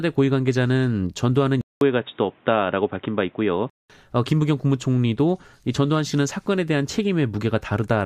고위 관계자는 전두환은 일고의 가치도 없다라고 밝힌 바 있고요. 어, 김부겸 국무총리도 이 전두환 씨는 사건에 대한 책임의 무게가 다르다라고